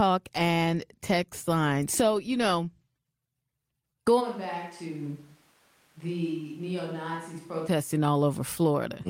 talk and text line. So, you know, going back to the neo Nazis protesting all over Florida.